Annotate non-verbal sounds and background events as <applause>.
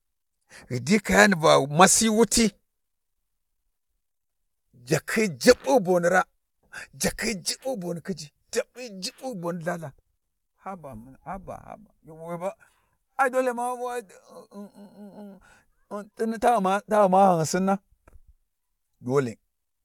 Ghidi kayani va masi wuti jakhi jubbi boni raa jakkhi jubbi boni khijji, jakhi jubbun boni lhalha haba ma haba we ba ai dole ma <hesitation> t'ini ta ghuma ghan sinna, dole